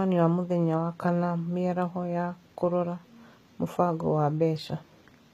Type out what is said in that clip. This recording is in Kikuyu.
wa mũthenya wa kana mĩaraho ya kũrora mũbango wa mbeca